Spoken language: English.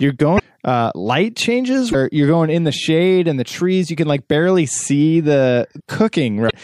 you're going uh, light changes where you're going in the shade and the trees you can like barely see the cooking right